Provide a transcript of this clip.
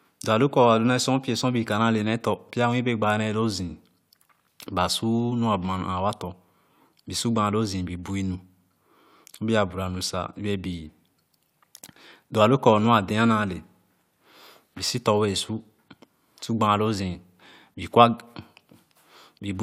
nwiì bɛɛ gbaa nee loozìi ba su nu a buma nu ãã watɔ̃ bui su gbaa loo zìì be buinor sor buì buranu sa yebe bɛɛ lo a lu kor nu a dɛá naale bui sitɔ̃ wɛɛ su buì su gbaa loo zii bui kwa bì